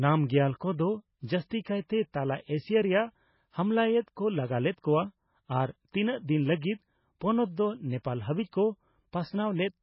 ᱱᱟᱢᱜᱤᱭᱟᱞ ᱠᱚᱫᱚ ᱡᱟᱹᱥᱛᱤ ᱠᱟᱭᱜᱮ ᱛᱟᱞᱟ ᱮᱥᱤᱭᱟ ᱨᱮᱭᱟᱜ ᱦᱟᱢᱞᱟᱭᱮᱫ ᱠᱚ ᱞᱟᱜᱟ ᱞᱮᱫ ᱠᱚᱣᱟ ᱟᱨ ᱛᱤᱱᱟᱹᱜ ᱫᱤᱱ ᱞᱟᱹᱜᱤᱫ ᱯᱚᱱᱚᱛ ᱫᱚ ᱱᱮᱯᱟᱞ ᱦᱟᱹᱵᱤᱡ ᱠᱚ ᱯᱟᱥᱱᱟᱣ ᱞᱮᱫ